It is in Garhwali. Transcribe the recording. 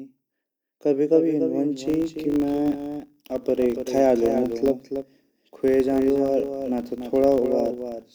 कभी-कभी वोंदु ची कि मैं अपरे ख़यालु मतलब मा ख्वे जांदू अर मेते उबार